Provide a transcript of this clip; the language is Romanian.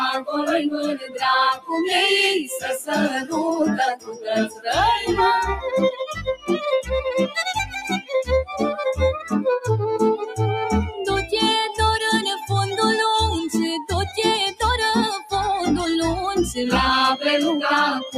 ascultă-ți răima